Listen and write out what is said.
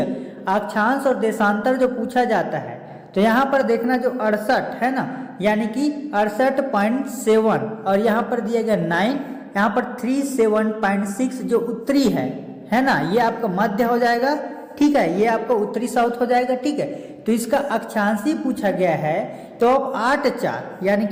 अक्षांश और देशांतर जो पूछा जाता है तो यहाँ पर देखना जो अड़सठ है ना यानी कि अड़सठ पॉइंट सेवन और यहाँ पर दिया गया नाइन यहाँ पर थ्री सेवन पॉइंट सिक्स जो उत्तरी है है ना ये आपका मध्य हो जाएगा ठीक है ये आपका उत्तरी साउथ हो जाएगा ठीक है तो इसका अक्षांश ही पूछा गया है तो आप आठ चार यानी